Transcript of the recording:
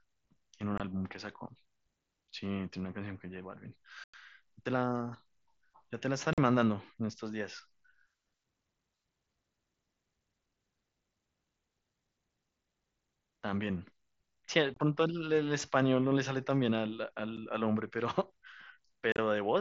en un álbum que sacó. Sí, tiene una canción con J Balvin. Te la, ya te la estaré mandando en estos días también. Sí, de pronto el, el español no le sale tan bien al, al, al hombre, pero, pero de voz,